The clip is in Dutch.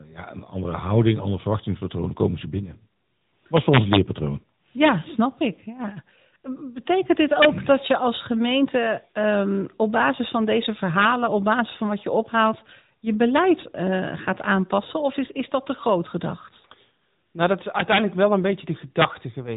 ja, een andere houding, ander verwachtingspatroon, komen ze binnen. Was voor ons leerpatroon. Ja, snap ik. Ja. Betekent dit ook dat je als gemeente ehm, op basis van deze verhalen, op basis van wat je ophaalt, je beleid gaat aanpassen? Of is, is dat te groot gedacht? Nou, dat is uiteindelijk wel een beetje de gedachte geweest.